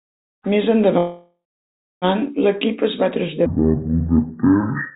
Més endavant, l'equip es va traslladar a Budapest